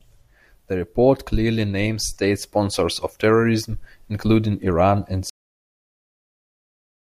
The report clearly names state sponsors of terrorism including Iran and